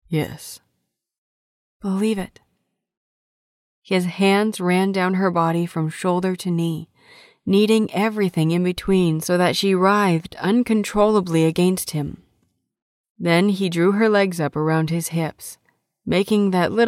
Yes. Believe it. His hands ran down her body from shoulder to knee, kneading everything in between so that she writhed uncontrollably against him. Then he drew her legs up around his hips, making that